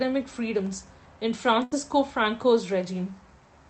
academic freedoms in Francisco Franco's regime.